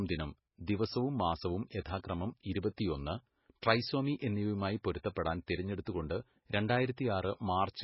ദിനം ദിവസവും മാസവും യഥാക്രമം ഇരുപത്തിയൊന്ന്, ട്രൈസോമി എന്നിവയുമായി പൊരുത്തപ്പെടാൻ തിരഞ്ഞെടുത്തുകൊണ്ട് രണ്ടായിരത്തിയാറ് മാർച്ച്